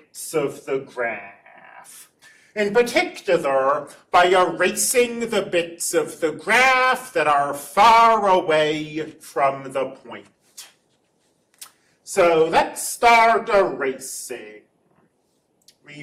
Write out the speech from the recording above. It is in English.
bits of the graph in particular by erasing the bits of the graph that are far away from the point. So let's start erasing. We've